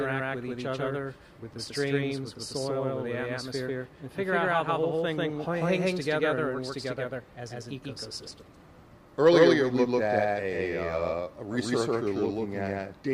interact with each other, with the streams, with the soil, with the atmosphere, and figure out how the whole thing hangs together and works together as an ecosystem. Earlier, we looked at a, uh, a researcher looking at